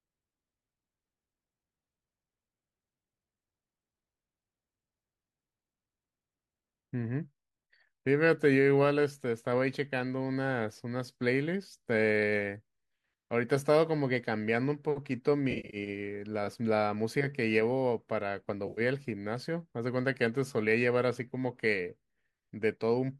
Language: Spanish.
Ujú. Sí, Fíjate, yo igual este, estaba ahí checando unas, unas playlists. eh, ahorita he estado como que cambiando un poquito mi, las, la música que llevo para cuando voy al gimnasio. Haz de cuenta que antes solía llevar así como que de todo un